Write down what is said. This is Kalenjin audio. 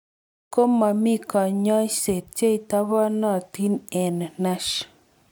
Nguni, komomi konyoisosiek cheitobonotin en NASH.